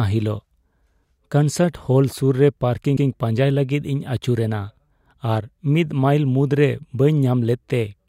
ᱦᱤᱞᱳᱜ concert hall ᱥᱩᱨ ᱨᱮ ᱯᱟᱨᱠᱤᱝ ᱯᱟᱸᱡᱟᱭ ᱞᱟᱹᱜᱤᱫ ᱤᱧ ᱟᱹᱪᱩᱨ ᱮᱱᱟ ᱟᱨ ᱢᱤᱫ ᱢᱟᱭᱤᱞ ᱢᱩᱫᱽᱨᱮ ᱵᱟᱹᱧ ᱧᱟᱢ ᱞᱮᱫᱛᱮ